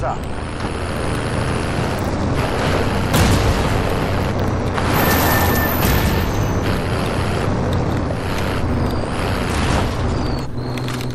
Heads up.